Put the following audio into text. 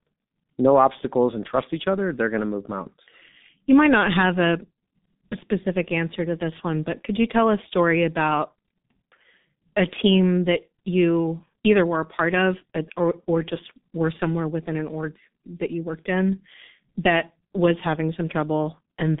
no obstacles, and trust each other, they're going to move mountains. You might not have a, a specific answer to this one, but could you tell a story about a team that you either were a part of uh, or, or just were somewhere within an org that you worked in that was having some trouble and